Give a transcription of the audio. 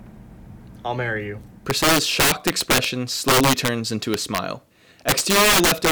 I'll marry you. Priscilla's shocked expression slowly turns into a smile. Exterior leftover